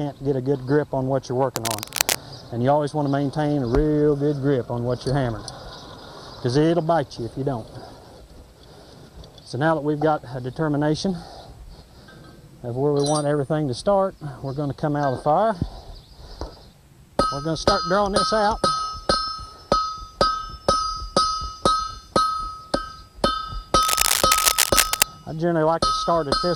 can't get a good grip on what you're working on. And you always want to maintain a real good grip on what you're hammering because it'll bite you if you don't. So now that we've got a determination of where we want everything to start, we're going to come out of the fire. We're going to start drawing this out. I generally like to start it this